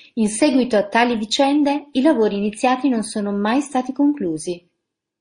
In seguito a tali vicende i lavori iniziati non sono mai stati conclusi.